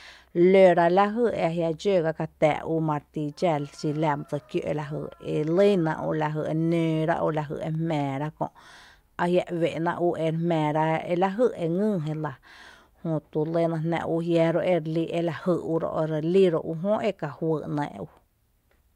lǿra lajy eajia’ dxǿ kadxá tⱥⱥ’ ú mare ti dxá xi la my dsokiǿ’ lajy e lýna o lajy e nǿǿrá o lajy e jmⱥⱥ ra kö’ ajia’ úe’ná ere jmⱥⱥ lajy e ngyy jélⱥ jötu lýna jná ajia’ ú erelí e lajy ro’, relí ro’ ú jö eka juý ‘nɇɇ’ ú.